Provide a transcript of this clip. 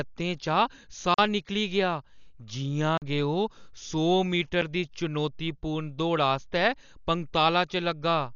ल'त्तें चा साह् निकली गेआ जि'यां गै ओह् सौ मीटर दी चुनौतीपूर्ण दौड़ा आस्तै पंगताला च लग्गा ।